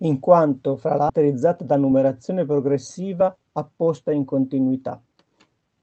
In quanto (fra caratterizzata da numerazione progressiva apposta in continuità.